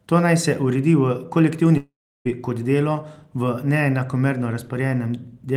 To naj se uredi v kolektivni kot delo v neenakomerno razporejenem